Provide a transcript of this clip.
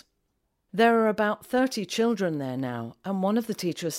There are about 30 children there now, and one of the teachers